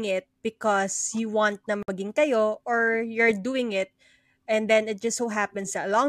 it because you want na maging kayo or you're doing it and then it just so happens that along